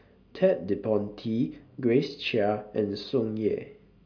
Ted De Ponti Grace Chia and Tsung Yeh